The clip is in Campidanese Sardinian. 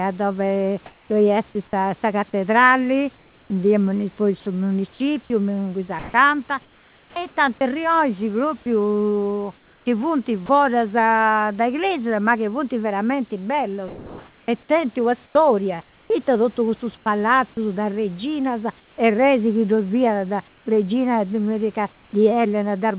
dove ddoi est sa sa catedrali, poi su municipiu inguni acanta e tantis rionis propriu chi funt foras de Iglesias ma chi funt veramenti bellus e tenti una storia, ita totus custus palazus de reginas e rei chi ddoi fiat de regina di elena